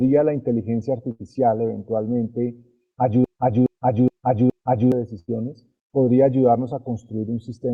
la inteligencia artificial eventualmente ayudarnos de decisiones? ¿Podría ayudarnos a construir un sistema